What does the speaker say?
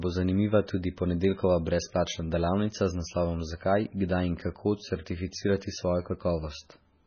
bo zanimiva tudi ponedeljkova brezplačna delavnica z naslovom Zakaj, kdaj in kako certificirati svojo kakovost.